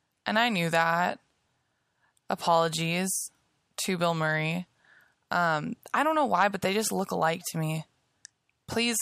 And I knew that. Apologies to Bill Murray. Um, I don't know why, but they just look alike to me. Please,